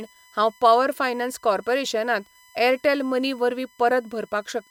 हांव power finance corporation त Airtel money वरवीं परत भरपाक